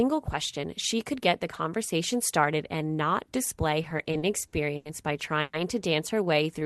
single question, she could get the conversation started and not display her inexperience by trying to dance her way through